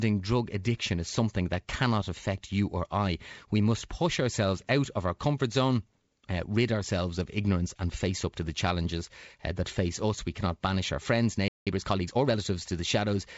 drug addiction is something that cannot affect you or I. We must push ourselves out of our comfort zone uh, rid ourselves of ignorance and face up to the challenges uh, that face us. We cannot banish our friends, neighbours, colleagues, or relatives to the shadows.